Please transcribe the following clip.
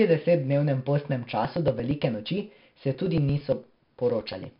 štiridesetdnevnem postnem času do velike noči se tudi niso poročali.